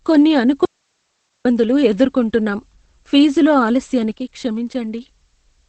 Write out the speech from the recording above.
కొన్ని అనుకోని ఇబ్బందులు ఎదుర్కొంటున్నాం, ఫీజులో ఆలస్యానికి క్షమించండి.